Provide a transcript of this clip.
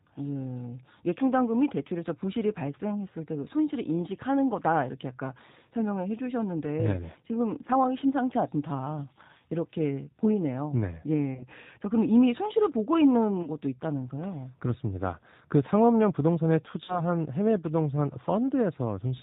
예. 예, 충당금이 대출에서 부실이 발생했을 때 그 손실을 인식하는 거다. 이렇게 아까 설명을 해 주셨는데 지금 상황이 심상치 않다. 이렇게 보이네요. 네. 예. 자, 그럼 이미 손실을 보고 있는 곳도 있다면서요? 그렇습니다. 그 상업용 부동산에 투자한 해외 부동산 펀드에서 손실이